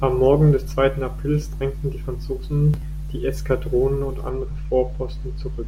Am Morgen des zweiten Aprils drängten die Franzosen die Eskadronen und andere Vorposten zurück.